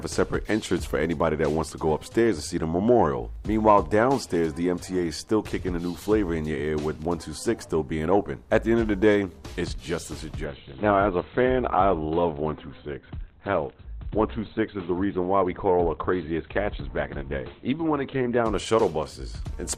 a separate entrance for anybody that wants to go upstairs to see the memorial. Meanwhile, downstairs, the MTA is still kicking a new flavor in your ear with 126 still being open. At the end of the day, it's just a suggestion. Now, as a fan, I love 126. Hell, 126 is the reason why we caught all the craziest catches back in the day, even when it came down to shuttle buses. And